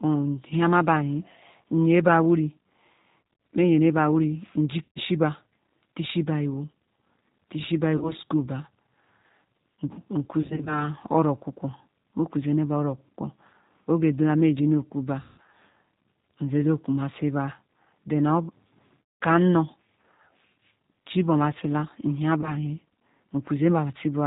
nhiane bea hie nip ba wiri mea nyire ba wiri njikezie ba ti si ba iwo tisi ba iwo sulailu ba nkwuzie be oro okwu kwo mokwuzem oro kwukwo ogedula mejino kwu ba Nze ze kwu ma si ba ka ano chibor masila nhia ba hie nkwu zema si ba